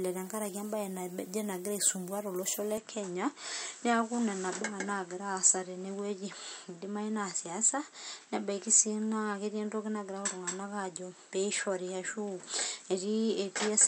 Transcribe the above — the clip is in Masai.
tenkaraki ebae naijo enagira aisumbua tolosho le Kenya, neeku nena baa nagira aasa tenewueji. Idimayu naa siasa, nebaiki si naa ketii entoki nagira iltung'anak ajo pishori ashu, etii